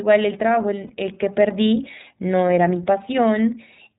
igual el trabajo el, el que perdí no era mi pasión.